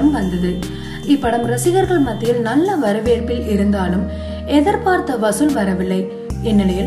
வந்தது இப்படம் ரசிகர்கள் மத்தியில் நல்ல வரவேற்பில் இருந்தாலும் எதிர்பார்த்த வசூல் வரவில்லை இந்நிலையில்